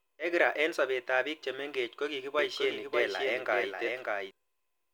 EGRA eng' sobet ab pik che meng'ech ko kikipoishe IDELA eng' kaitet